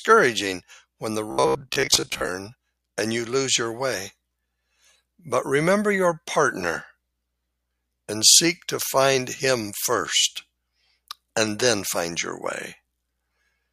discouraging when the road takes a turn and you lose your way. But remember your partner and seek to find him first, and then find your way.